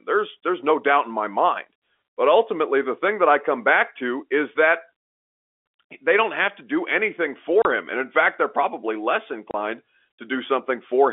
There's there's no doubt in my mind. But ultimately, the thing that I come back to is that they don't have to do anything for him. And in fact, they're probably less inclined to do something for